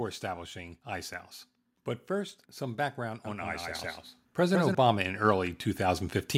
establishing ISAOs. But first, some background on ISAOs. President Obama in early 2015